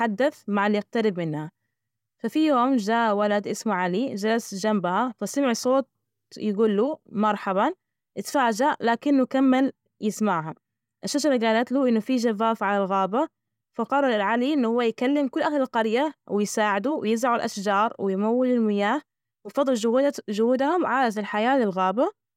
تتحدث مع اللي يقترب منها، ففي يوم جاء ولد اسمه علي، جلس جنبها فسمع صوت يجول له مرحبا. إتفاجئ لكنه كمل يسمعها الشجرة جالت له إنه في جزاف على الغابة، فقرر علي إنه هو يكلم كل أهل القرية ويساعده ويزعو الأشجار ويمولو المياه، وبفضل جهودهم عادت الحياة للغابة.